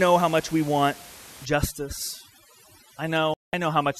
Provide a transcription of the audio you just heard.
know how much we want justice. I know, know how much